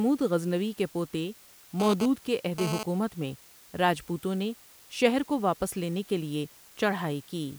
محمود غزنوی کے پوتے مودود کے عہدِ حکومت میں راجپوتوں نے شہر کو واپس لینے کے لیے چڑھائی کی ۔